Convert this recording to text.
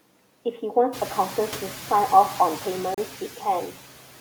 if he wants accountants to sign off on payments he can